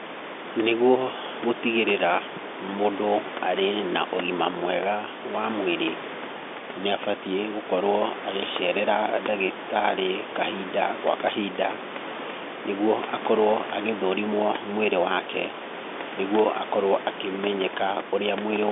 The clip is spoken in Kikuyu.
Nĩguo gũtigĩrĩra mũndũ arĩ na ũgima mwega wa mwĩrĩ, nĩ abatiĩ gũkorwo agĩcerera ndagĩtarĩ kahinda gwa kahinda, nĩguo akorwo agĩthũrimwo mwĩrĩ wake. Nĩguo akorwo akĩmenyeka ũrĩa mwĩrĩ